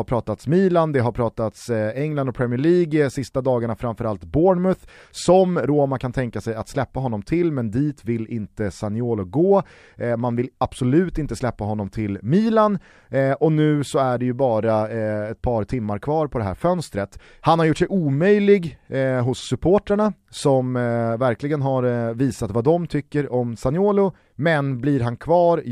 pratats Milan, det har pratats England och Premier League, sista dagarna framförallt Bournemouth, som Roma kan tänka tänka sig att släppa honom till, men dit vill inte Saniolo gå. Eh, man vill absolut inte släppa honom till Milan eh, och nu så är det ju bara eh, ett par timmar kvar på det här fönstret. Han har gjort sig omöjlig eh, hos supporterna som eh, verkligen har eh, visat vad de tycker om Saniolo, men blir han kvar,